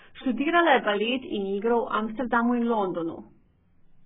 Študirala je balet in igro v Amsterdamu in Londonu.